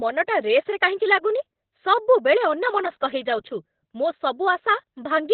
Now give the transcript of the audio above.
ମନଟା ରେସ୍‌ରେ କାହିଁକି ଲାଗୁନି? ସବୁବେଳେ ଅନ୍ୟମନସ୍କ ହେଇଯାଉଛୁ । ମୋ' ସବୁ ଆଶା ଭାଙ୍ଗିଦେଲୁ